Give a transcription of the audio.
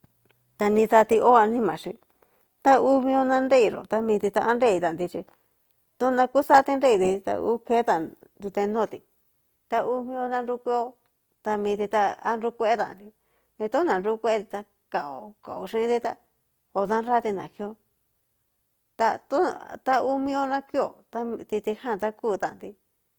ta nidati ho anima xhí, ta hu mio na nreiyó ta miti ta nreitanto chí, tuna kuxati nreiti ta ngu ketan tute nóti, ta hú mio na nrukueó ta miti ta nrukuetantí chi tona nrukueri ta kao kao chinti tá odanrati na kió ta tuna ta ngu mio na kió ta kitijan ta ku tanti,